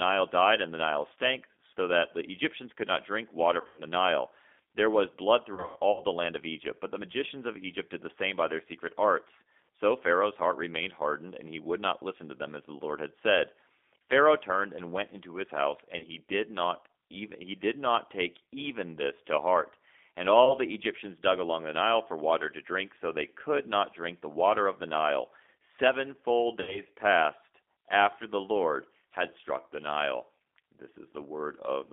Nile died, and the Nile stank, so that the Egyptians could not drink water from the Nile. There was blood throughout all the land of Egypt, but the magicians of Egypt did the same by their secret arts. So Pharaoh's heart remained hardened, and he would not listen to them as the Lord had said. Pharaoh turned and went into his house, and he did not even he did not take even this to heart. And all the Egyptians dug along the Nile for water to drink, so they could not drink the water of the Nile. Seven full days passed after the Lord had struck the Nile. This is the word of